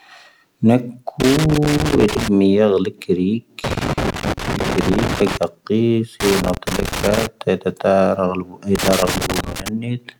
ⵏⴰⴽⵓ ⵉⴷⴳⵎⵉⵢⴰ ⵍⴰⵍⵉⴽⵉⵔⵉⴽ. ⵜⴽⵉⵔⵉⴽ ⴰⵇⵇⵉⵙ ⵀⵉⵡⴰ ⵏⴰⵜⵉⵍⵉⴽⴰⵜ ⴰⵉⴷⴰ ⴷⴰ ⵔⴰ ⵍⵓⵍⵓⵏⵓⵏⵓⵏⵉⵏⵉⴷ.